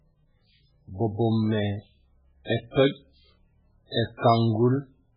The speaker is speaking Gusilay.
bo boomé étooj, ékanguul